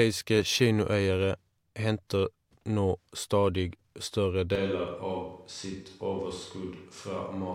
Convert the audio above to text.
kinoeiere henter nå stadig større deler av sitt overskudd fra